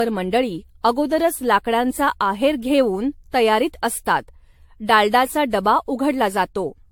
मंडळी अगोदरच लाकडांचा आहेर घेवुन तयारीत असतात, डालडाचा डबा उघडला जातो.